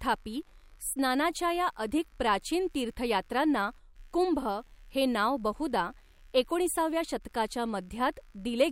तथापि, स्नानाच्या या अधिक प्राचीन तीर्थयात्रांना कुंभ हे नाव बहुधा एकोणीसाव्या शतकाच्या मध्यात दिले